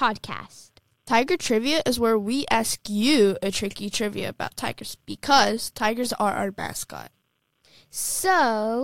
podcast. Tiger Trivia is where we ask you a tricky trivia about tigers because tigers are our mascot. So,